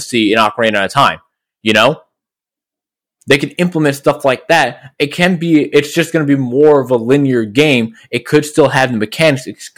see in Ocarina of Time. You know, they can implement stuff like that. It can be it's just going to be more of a linear game. It could still have the mechanics. It